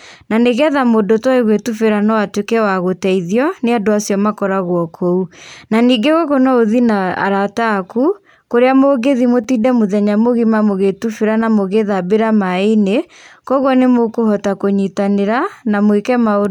na nĩgetha mũndũ ũtoĩ gwĩtubĩra no atwĩke wa gũteithio ni andũ acio makoragwo kũu, na ningĩ ũguo no ũthiĩ na arata akuu kũrĩa mũngĩthiĩ mũtinde mũthenya mũgima mũgĩĩtubĩra na mũgĩthambĩra maĩ-inĩ, kwoguo nĩmũkũhota kũnyitanĩra na mwĩke maũndũ